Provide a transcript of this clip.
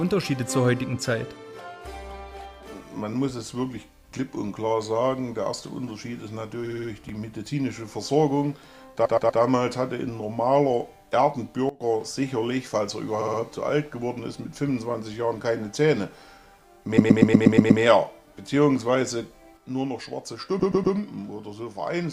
Unterschiede zur heutigen Zeit? Man muss es wirklich klipp und klar sagen, der erste Unterschied ist natürlich die medizinische Versorgung. Damals hatte ein normaler Erdenbürger sicherlich, falls er überhaupt zu alt geworden ist, mit 25 Jahren keine Zähne mehr, beziehungsweise nur noch schwarze Stumpen oder so vereinzelte